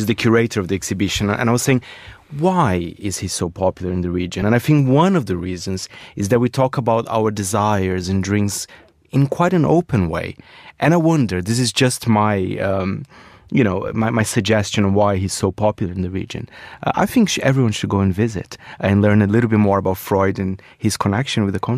the curator of the exhibition. And I was saying, why is he so popular in the region? And I think one of the reasons is that we talk about our desires and dreams in quite an open way. And I wonder, this is just my. Um, you know, my, my suggestion on why he's so popular in the region. Uh, I think sh- everyone should go and visit and learn a little bit more about Freud and his connection with the